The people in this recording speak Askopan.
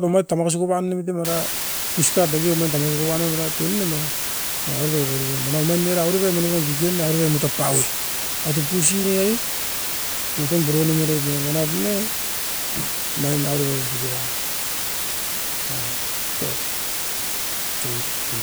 omait ta makasi kupanemit e mara kusikat deki omain ta marako panoim era, tunoim era mana omain era auripai monikon kikiun averepai muta pau e. Autop pusi ne ai, tutom puron nimeroit ne manap ne omain auroue kikiban, a toit e. Tenkiu.